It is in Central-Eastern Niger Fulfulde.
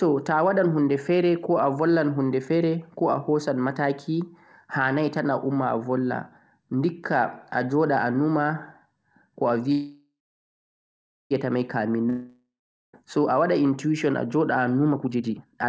amari haaje hosugo mataki fere pat, hanai tan a ummah a vulwa ndikka a numa boo a'anda